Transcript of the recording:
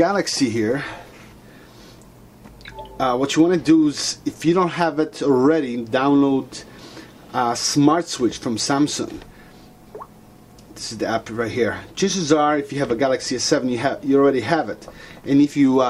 Galaxy here, uh, what you want to do is, if you don't have it already, download uh, Smart Switch from Samsung this is the app right here chances are if you have a Galaxy S7 you have you already have it and if you